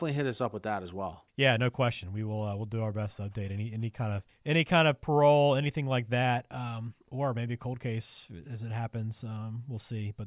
hit us up with that as well. Yeah, no question. We will uh, we'll do our best to update any any kind of any kind of parole, anything like that, um, or maybe a cold case as it happens. Um, we'll see. But